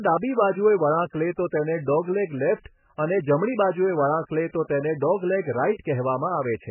ડાબી બાજુએ વળાંક લે તો તેને 'ડોગલેગ લેફ્ટ' અને જમણી બાજુએ વળાંક લે તો તેને 'ડોગલેગ રાઈટ' કહેવામાં આવે છે.